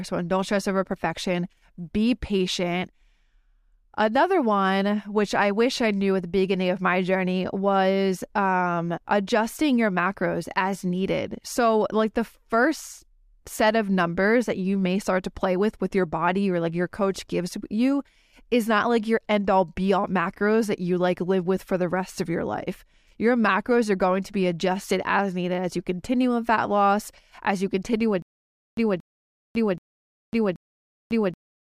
one. Don't stress over perfection be patient. Another one, which I wish I knew at the beginning of my journey, was um, adjusting your macros as needed. So, like the first set of numbers that you may start to play with with your body or like your coach gives you is not like your end all be all macros that you like live with for the rest of your life. Your macros are going to be adjusted as needed as you continue with fat loss, as you continue at